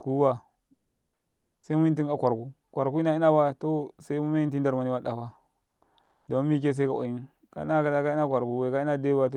kuwa sai muyntumakwaraku, kwarakuy na yana bayasai mumenti ndaru mandi maɗafa, ina kwarakubai ka yina dawai